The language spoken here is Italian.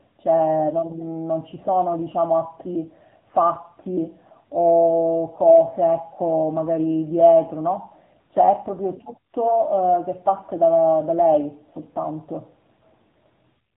Cioè, non, non ci sono, diciamo, altri fatti o cose, ecco, magari dietro, no? Cioè, è proprio tutto, eh, che parte da da lei soltanto.